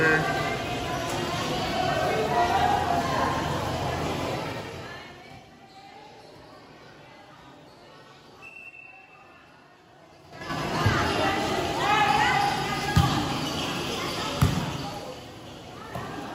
setter.